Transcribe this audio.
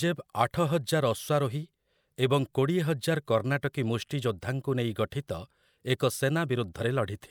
ଆଠହଜାର ଅଶ୍ଵାରୋହୀ ଏବଂ କୋଡ଼ିଏହଜାର କର୍ଣ୍ଣାଟକୀ ମୁଷ୍ଟିଯୋଦ୍ଧାଙ୍କୁ ନେଇ ଗଠିତ ଏକ ସେନା ବିରୁଦ୍ଧରେ ଲଢ଼ିଥିଲେ